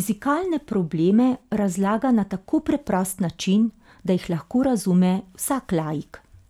Fizikalne probleme razlaga na tako preprost način, da jih lahko razume vsak laik.